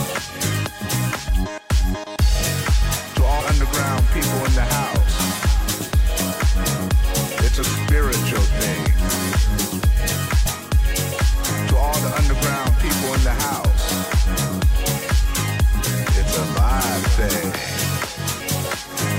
It's